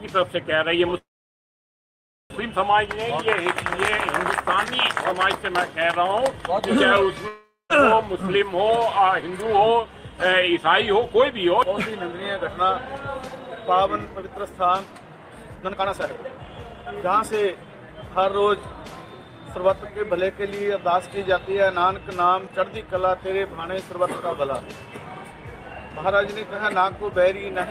की तरफ से कह रहे हैं ये मुस्लिम समाज नहीं ये ये हिंदुस्तानी समाज से मैं कह रहा हूँ चाहे उसमें हो मुस्लिम हो हिंदू हो ईसाई हो कोई भी हो बहुत ही निंदनीय घटना पावन पवित्र स्थान ननकाना साहब जहाँ से हर रोज़ सर्वत के भले के लिए अरदास की जाती है नानक नाम चढ़ती कला तेरे भाणे सर्वत का भला महाराज ने कहा ना को बैरी नहीं